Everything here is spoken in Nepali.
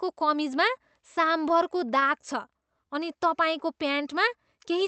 कमिजमा साम्भरको दाग छ अनि तपाईँको प्यान्टमा केही